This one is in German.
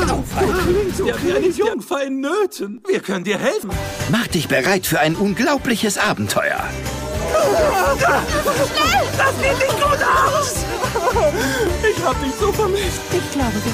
aufhalten. Du klingst ja wie eine Jungfer in Nöten. Wir können dir helfen. Mach dich bereit für ein unglaubliches Abenteuer. Schnell! Das sieht nicht gut aus! Ich hab dich so vermisst. Ich glaube, wir